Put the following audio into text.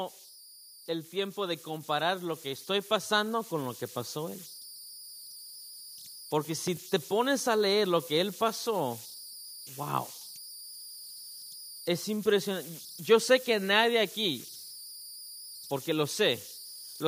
el tiempo de comparar lo que estoy pasando con lo que pasó él. Porque si te pones a leer lo que él pasó, wow, es impresionante. Yo sé que nadie aquí, porque lo sé,